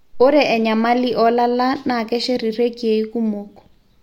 ore enyamali oolala naa keshet ireikiei kumok.